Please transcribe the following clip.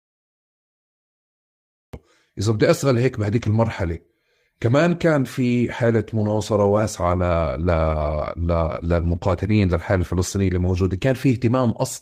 للمقاتلين اذا بدي اسال هيك بهديك المرحله كمان كان في حالة مناصرة واسعة ل... ل... ل... للمقاتلين للحالة الفلسطينية اللي موجودة كان في اهتمام أصلا